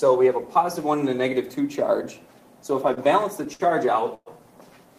So we have a positive one and a negative two charge. So if I balance the charge out,